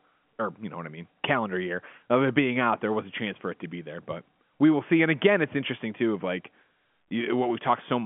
or you know what I mean, calendar year of it being out, there was a chance for it to be there, but we will see. And again, it's interesting too of like what we've talked so